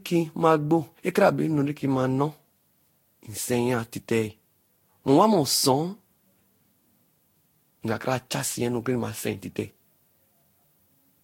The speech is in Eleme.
nɛkɛ mma gbo, ekarabew enu nɛkɛ mma nɔ, nsɛya titɛ-ɛ. Owamɔ, ɔsɔɔ ngakara cha siɛ enu kunẹ ni mma sɛ-ɛ titɛ.